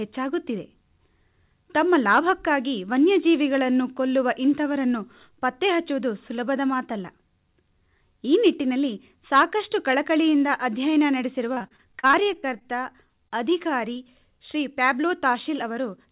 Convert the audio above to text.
ಹೆಚ್ಚಾಗುತ್ತಿದೆ ತಮ್ಮ ಲಾಭಕ್ಕಾಗಿ ವನ್ಯಜೀವಿಗಳನ್ನು ಕೊಲ್ಲುವ ಇಂಥವರನ್ನು ಪತ್ತೆ ಹಚ್ಚುವುದು ಸುಲಭದ ಮಾತಲ್ಲ ಈ ನಿಟ್ಟಿನಲ್ಲಿ ಸಾಕಷ್ಟು ಕಳಕಳಿಯಿಂದ ಅಧ್ಯಯನ ನಡೆಸಿರುವ ಕಾರ್ಯಕರ್ತ ಅಧಿಕಾರಿ ಶ್ರೀ ಪ್ಯಾಬ್ಲೋ ತಾಶಿಲ್ ಅವರು